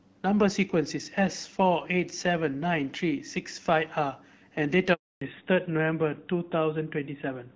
number sequence is S four eight seven nine three six five R and date of is third November two thousand twenty seven